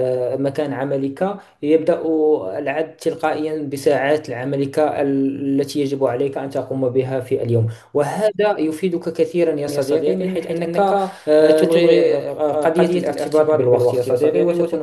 مكان عملك يبدأ العد تلقائيا بساعات عملك ال- التي يجب عليك أن تقوم بها في اليوم وهذا يفيدك كثيرا يا صديقي من حيث أنك آه، تلغي آه، قضية الارتباط بالوقت يا صديقي وتكون